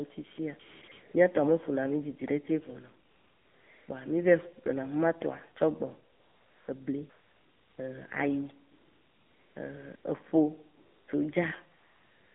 ŋti fiya. Mìa tɔa me suna mi dzidzi ɖe ce vɔ na o, kpɔa mì va yi ƒlena huma tɔa tsɔ gbɔ, ebli, ayi, eƒo, sodza